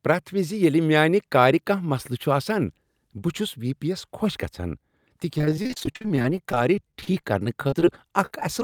پرٛیتھ وِزِ ییٚلہ میٛانہ كارِ کانٛہہ مسلہٕ چھ آسان، بہٕ چھس وی پی یس خۄش گژھان تکیاز سُہ چھ كار ٹھیٖک کرنہٕ خٲطرٕ اکھ اصل